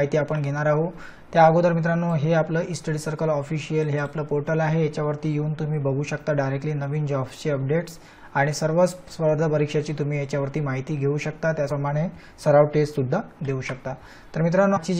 माहिती आपण घेणार आहोत त्या अगोदर मित्रांनो हे आपलं स्टडी सर्कल ऑफिशियल हे आपलं पोर्टल आहे याच्यावरती येऊन तुम्ही बघू शकता डायरेक्टली नवीन जॉब्सचे अपडेट्स आणि सर्व स्पर्धा परीक्षेची तुम्ही याच्यावरती माहिती घेऊ शकता त्याचप्रमाणे सराव टेस्टसुद्धा देऊ शकता तर मित्रांनो आजची